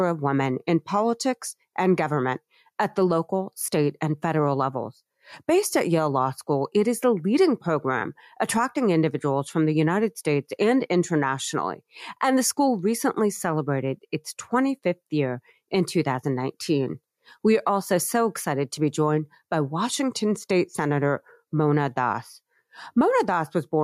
of women in politics and government at the local, state, and federal levels. Based at Yale Law School, it is the leading program attracting individuals from the United States and internationally, and the school recently celebrated its 25th year in 2019. We are also so excited to be joined by Washington State Senator Mona Das. Mona Das was born